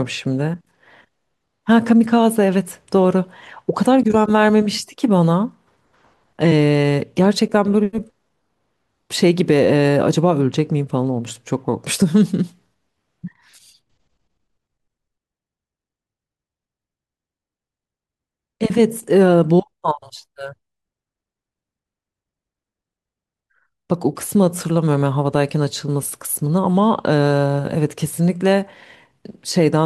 şimdi ha kamikaze evet doğru o kadar güven vermemişti ki bana E, gerçekten böyle şey gibi e, acaba ölecek miyim falan olmuştum çok korkmuştum. Evet, e, bu almıştı. Bak o kısmı hatırlamıyorum yani havadayken açılması kısmını ama e, evet kesinlikle şeyden